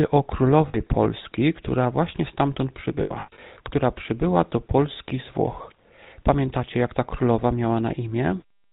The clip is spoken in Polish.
o królowej Polski, która właśnie stamtąd przybyła, która przybyła do Polski z Włoch. Pamiętacie, jak ta królowa miała na imię?